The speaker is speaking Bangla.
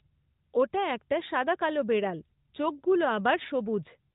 ওটা একটা সাদা কালো বেড়াল, চোখগুলো আবার সবুজ।